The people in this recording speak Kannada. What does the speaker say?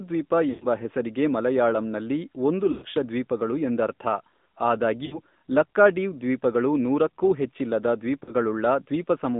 ಲಕ್ಷದ್ವೀಪ ಎಂಬ ಹೆಸರಿಗೆ ಮಲಯಾಳಂನಲ್ಲಿ ಒಂದು ಲಕ್ಷ ದ್ವೀಪಗಳು ಎಂದರ್ಥ, ಆದಾಗ್ಯೂ ಲಕ್ಕಾಡಿವ್ ದ್ವೀಪಗಳು ನೂರಕ್ಕೂ ಹೆಚ್ಚಿಲ್ಲದ ದ್ವೀಪಗಳುಳ್ಳ ದ್ವೀಪಸಮೂಹದ